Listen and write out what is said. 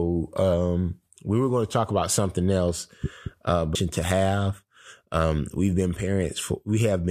Um, we were going to talk about something else, uh, but to have. Um, we've been parents for we have